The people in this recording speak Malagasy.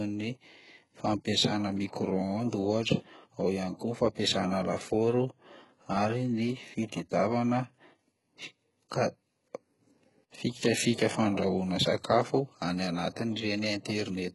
ny fampiasana micro-ondes ohatra, ao ihany koa ny fampiasana lafaoro ary ny fitadiavana ka- fikafika fandrahoana sakafo any anatin'ireny aterineto